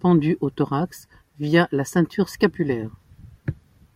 appendus au thorax via la ceinture scapulaire.